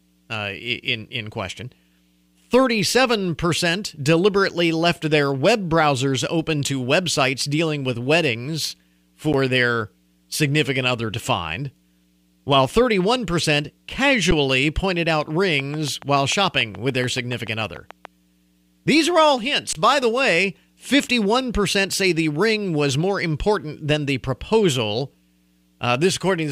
uh, in, in question. 37% deliberately left their web browsers open to websites dealing with weddings for their significant other to find while 31% casually pointed out rings while shopping with their significant other. These are all hints. By the way, 51% say the ring was more important than the proposal. Uh, this, according to the